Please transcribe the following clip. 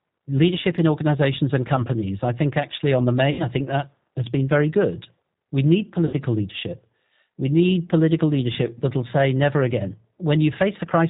Leadership in organizations and companies. I think actually on the main, I think that has been very good. We need political leadership. We need political leadership that'll say never again when you face a crisis